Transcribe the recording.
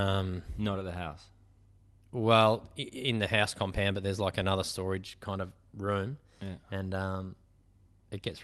um, not at the house. Well, in the house compound, but there's like another storage kind of room, Yeah. and um, it gets